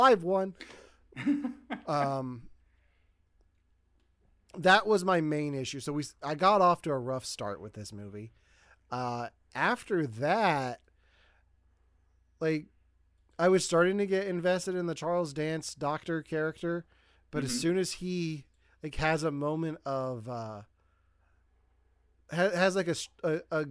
live one. um, that was my main issue. So we, I got off to a rough start with this movie. Uh, after that, like, I was starting to get invested in the Charles Dance doctor character but mm-hmm. as soon as he like has a moment of uh, has, like a, a, a